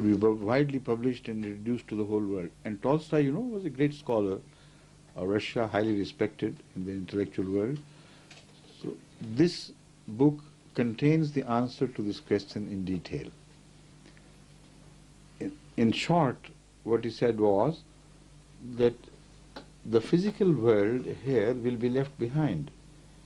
be widely published and introduced to the whole world. And Tolstoy, you know, was a great scholar of uh, Russia, highly respected in the intellectual world. So this book contains the answer to this question in detail. In, in short, what he said was that the physical world here will be left behind.